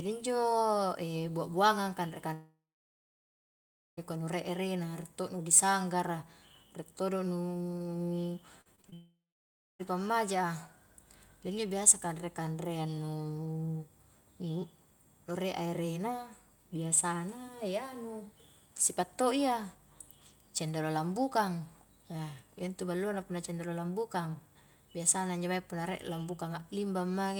Jari injo buabuangang kanre-kanreanga, ri kua nu rie erena, rie to nu disanggara, rie todo nu ri pammaja, a injo biasa kanre kanreang nu rie a erena biasana e anu sipa' to iya, cendolo lambukang, eh iya intu ballona punna cendolo lambukang, biasana injo mae punna rie lambukang aklimbang mange